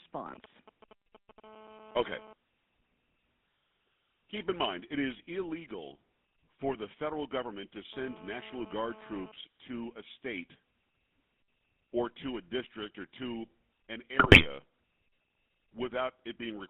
response. Okay. Keep in mind, it is illegal for the federal government to send National Guard troops to a state or to a district or to an area without it being